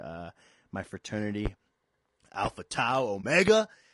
uh, my fraternity, Alpha Tau Omega